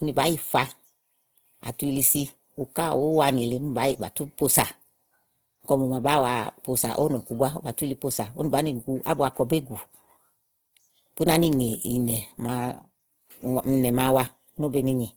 úni bàá yi fàa à tu yili si ukáɔ̀wúúwaanì èle úni bàá, úni bà tú posà kɔ mòmàa bàáa wa posà ówò nɔ̀ku búá bà tú yili posà úni bàá ni gúu ábua kɔ bégù bú nàá ni ŋè ìnɛ̀ màa màa wa ùni ówó benì ŋè.